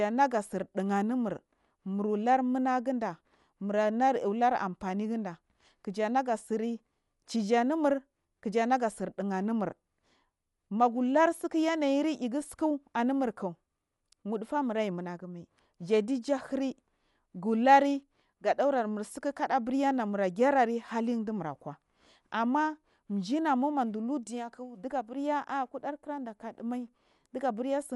naga tsir ɗiyanumur humuragu glinda mura naluran fanighi ɗakyana gatsiri chijinurmur kija naga tsir ɗighanukur maghukurtai kiyanayi igutsiku amurka wudu famu aimuna gumai jadi iju hiri gulura ɗau ramur tsaku ka a ammajinagum amma maduhi duniya kinadig aburi akuɗua kiran da kaɗu mas dugstrys